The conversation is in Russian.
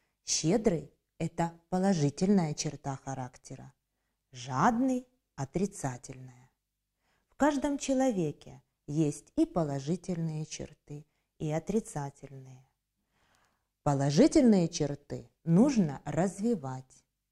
Щедрый – это положительная черта характера, жадный – отрицательная. В каждом человеке есть и положительные черты, и отрицательные. Положительные черты нужно развивать,